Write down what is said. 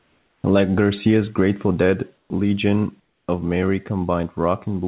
Like Garcia's Grateful Dead, Legion of Mary combined rock and